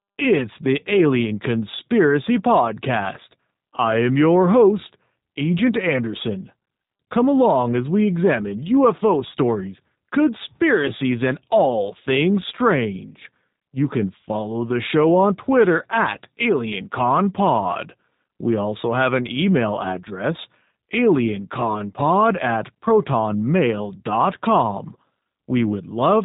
It's the Alien Conspiracy Podcast. I am your host, Agent Anderson. Come along as we examine UFO stories, conspiracies, and all things strange. You can follow the show on Twitter at AlienConPod. We also have an email address, alienconpod at protonmail.com. We would love